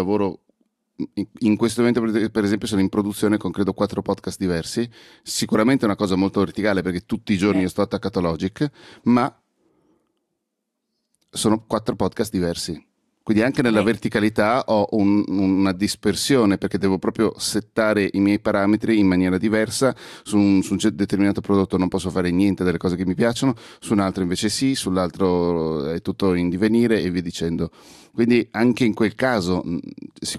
lavoro in questo momento per esempio sono in produzione con credo quattro podcast diversi sicuramente è una cosa molto verticale perché tutti i giorni eh. io sto attaccato a Logic ma sono quattro podcast diversi quindi anche nella verticalità ho un, una dispersione perché devo proprio settare i miei parametri in maniera diversa. Su un, su un, determinato prodotto non posso fare niente delle cose che mi piacciono, su un altro invece sì, sull'altro eh, è tutto in divenire e via dicendo. Quindi anche in quel caso mm,